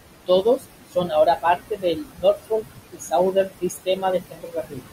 Todos son ahora parte del Norfolk y Southern Sistema de ferrocarriles.